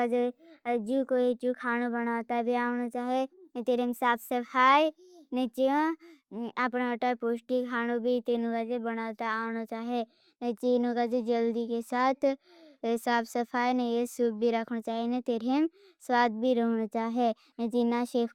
का जो खाना बनाते हैं। भी आना चाहिए। मित्र साफ सफाई में अपना पुष्टिकर बनाता आना चाहिए। जल्दी के साथ साफ सफाई में शुभ राखना। चाह